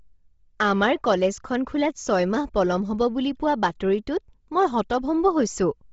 আমাৰ কলেজখন খোলাত ছয় মাহ পলম হ'ব বুলি পোৱা বাতৰিটোত মই হতভম্ব হৈছোঁ।